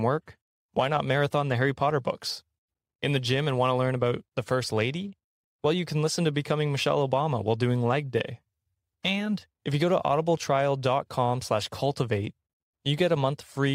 work? Why not marathon the Harry Potter books? In the gym and want to learn about the First Lady? Well, you can listen to Becoming Michelle Obama while doing leg day. And if you go to audibletrial.com slash cultivate, you get a month free